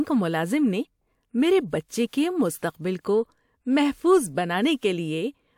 ملازم نے میرے بچے کے مستقبل کو محفوظ بنانے کے لیے